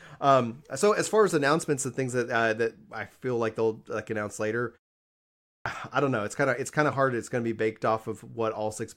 um, so as far as announcements and things that uh, that I feel like they'll like announce later, I, I don't know. It's kind of it's kind of hard. It's going to be baked off of what all